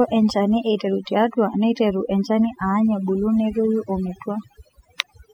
enchani aiteru tiiatu neiteru enchani aany ebulu netoyu ometwa.